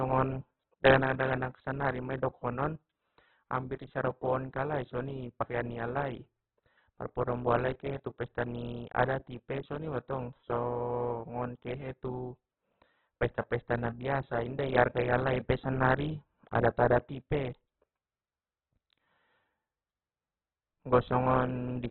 songonon daganak daganak sannari ma i dokonon ampir i sarupoon kalai songoni pakean ni alai, manombo ke alai tu pesta ni adat i pe songoni mantong so nggon kehe tu pesta pesta na biasa inda i hargai alai pe sannari adat adat i pe. Bo songon i